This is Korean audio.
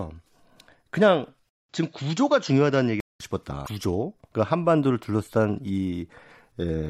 그냥 지금 구조가 중요하다는 얘기를 하고 싶었다. 구조. 그러니까 한반도를 둘러싼 이 에,